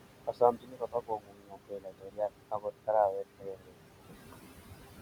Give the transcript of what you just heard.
Asomchini kopa komungio eeh laitoriat ogot arawet agenge kityok.